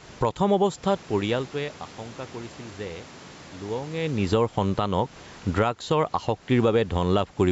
প্ৰথম অৱস্থাত পৰিয়ালটোৱে আশংকা কৰিছিল যে লুৱঙে নিজৰ সন্তানক ড্ৰাগছৰ আসক্তিৰ বাবে ধন লাভ